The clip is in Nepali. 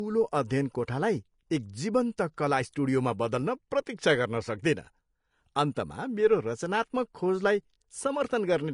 अध्ययनकोठालाई एक जीवन्त कला स्टुडियोमा बदल्न प्रतिक्षा गर्न सक्दिन। अन्तमा मेरो रचनात्मक खोजलाई समर्थन गर्ने